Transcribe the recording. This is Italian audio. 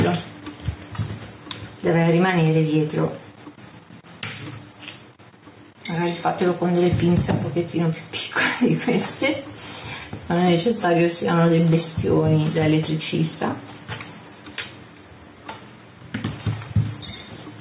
deve rimanere dietro fatelo con delle pinze un pochettino più piccole di queste non è necessario siano dei bestioni da elettricista